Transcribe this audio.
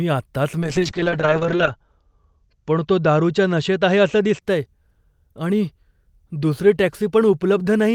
आत्ताच मेसेज केला ड्रायव्हरला पण तो दारूच्या नशेत आहे असं दिसतंय आणि दुसरी टॅक्सी पण उपलब्ध नाहीये